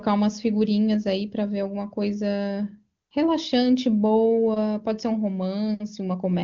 trocar umas figurinhas aí pra ver alguma coisa relaxante, boa, pode ser um romance, uma